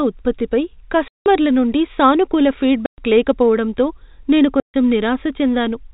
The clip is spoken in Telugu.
ఉత్పత్తి పై కస్టమర్ల నుండి సానుకూల ఫీడ్ బ్యాక్ లేకపోవడంతో నేను కొంచెం నిరాశ చెందాను.